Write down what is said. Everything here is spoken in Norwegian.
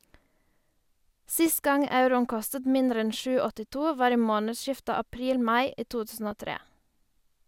Sist gang euroen kostet mindre enn 7,82, var i månedsskiftet april-mai i 2003.